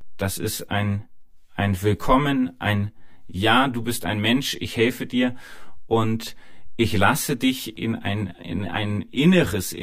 Das ist ein, ein Willkommen, ein ja, du bist ein Mensch, ich helfe dir und ich lasse dich in ein, in ein Inneres, in